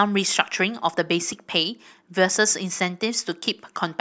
restructuring of the basic pay versus incentives to keep